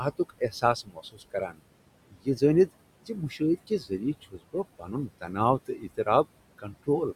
راحتک احساس محسوس کران یہ زانتھ ز مشٲہدٕ کہ ذریعہ چھس بہٕ پنن تناؤ تہٕ اضطراب کنٹرول